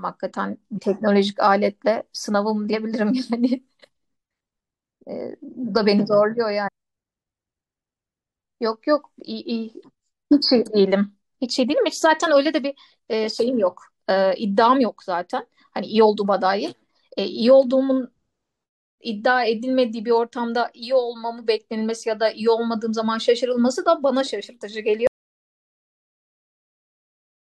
hakikaten bir teknolojik aletle sınavım diyebilirim yani. E, bu da beni zorluyor yani. Yok yok iyi, iyi Hiç iyi değilim. Hiç iyi değilim. Hiç zaten öyle de bir e, şeyim yok. E, iddiam yok zaten. Hani iyi olduğuma dair. E, iyi olduğumun iddia edilmediği bir ortamda iyi olmamı beklenilmesi ya da iyi olmadığım zaman şaşırılması da bana şaşırtıcı geliyor.